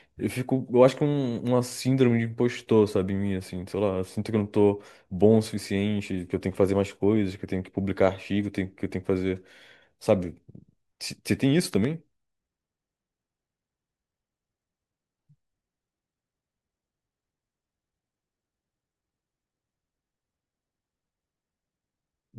Eu fico, eu acho que é um, uma síndrome de impostor, sabe, em mim, assim, sei lá, eu sinto que eu não tô bom o suficiente, que eu tenho que fazer mais coisas, que eu tenho que publicar artigo, tenho- que eu tenho que fazer, sabe? Você tem isso também?